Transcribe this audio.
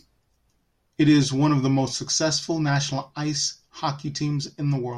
It is one of the most successful national ice hockey teams in the world.